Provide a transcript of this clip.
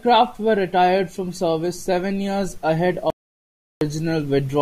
aircraft were retired from service seven years ahead of original withdrawal